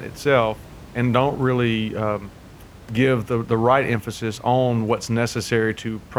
itself and don't really um, give the, the right emphasis on what's necessary to